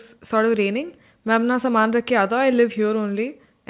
sort of raining मैं अपना सामान रख के आता आई लिव हियर ओनली